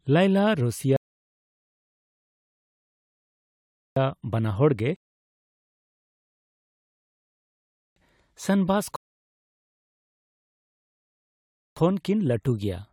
ᱞᱟᱭᱞᱟ, ᱨᱚᱥᱤᱭᱟ, ᱵᱟᱱᱟᱦᱚᱲᱜᱮ ᱥᱟᱱᱵᱟᱥ ᱠᱷᱚᱱ ᱠᱤᱱ ᱞᱟᱹᱴᱩ ᱜᱮᱭᱟ ᱾